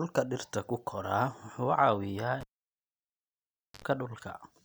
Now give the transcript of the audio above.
Dhulka dhirta ku koraa wuxuu caawiyaa dhulka.